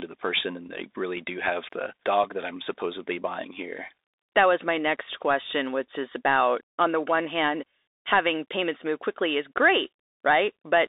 to the person and they really do have the dog that I'm supposedly buying here. That was my next question, which is about on the one hand, having payments move quickly is great right? But